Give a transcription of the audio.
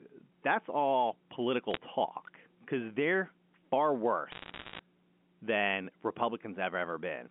that's all political talk because they're far worse than Republicans have ever been.